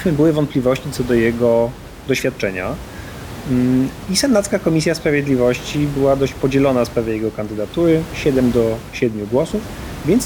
były wątpliwości co do jego doświadczenia. Mm, I Senacka Komisja Sprawiedliwości była dość podzielona w sprawie jego kandydatury, 7 do 7 głosów, więc